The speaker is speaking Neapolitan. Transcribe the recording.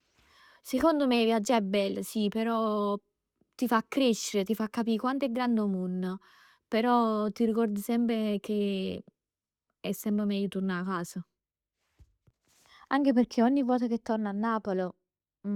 Secondo me viaggià è bello sì, però ti fa crescere, ti fa capì quanto è grande 'o munn. Però t'arricuord semp che è semp meglio turnà 'a cas. Anche perchè ogni vot ca torn a Napl